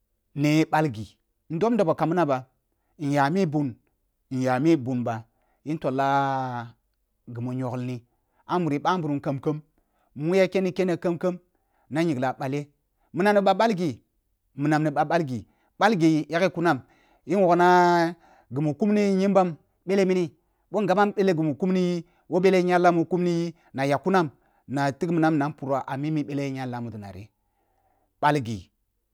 n. ɓal na nyingla ba paghe ma bari n. ɓal ghi ndob ndobo kam mana ba nya m bun- nya mi bu ba in tola ghi mu nyonglini ah muri ba nburum kam-kam mu ya keni kene kam-kam na nyingla bale minam ni ɓa ɓal ghi – minam ni ɓa ɓal ghi ɓal ghi yaghe kunam in wogha ghi mu kuma nyimɓam bele mini boh ngabam bele ghi mu kun ni yi woa bele ngalla mu kumni yi na yak kunam na tig minam na pura a mimi ngala mini nari ɓal ghi